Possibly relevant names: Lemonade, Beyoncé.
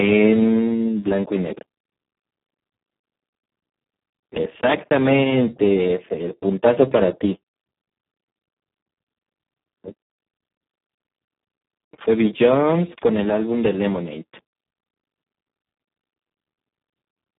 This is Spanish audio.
en blanco y negro. Exactamente, Fer, puntazo para ti. Fue Jones con el álbum de Lemonade.